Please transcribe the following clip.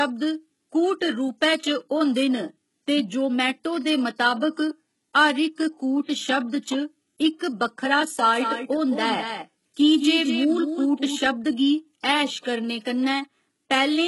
कूट रूपै च होंदे न, ते जोमैटो दे मताबक, हर इक कूटशब्द च इक बक्खरा साल्ट होंदा ऐ, की जे मूल कूटशब्द गी हैश करने कन्नै पैह्‌लें